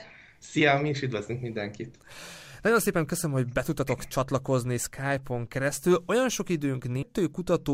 Szia, mi is üdvözlünk mindenkit! Nagyon szépen köszönöm, hogy be tudtatok csatlakozni Skype-on keresztül. Olyan sok időnk nincsen, kettő kutatóhoz